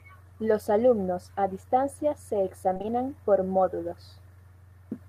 Los alumnos a distancia se examinan por módulos.